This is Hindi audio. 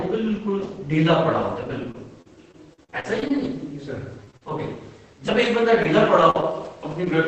वो बिल्कुल ढीला पड़ा होता है बिल्कुल ऐसा ही है नहीं ओके जब एक बंदा ढीला पड़ा हो अपनी